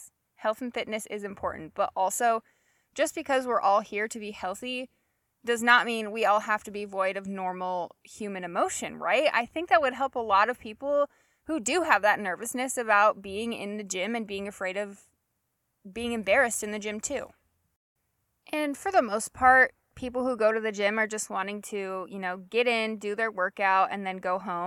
health and fitness is important, but also just because we're all here to be healthy does not mean we all have to be void of normal human emotion, right? I think that would help a lot of people who do have that nervousness about being in the gym and being afraid of being embarrassed in the gym too. And for the most part, people who go to the gym are just wanting to, you know, get in, do their workout, and then go home.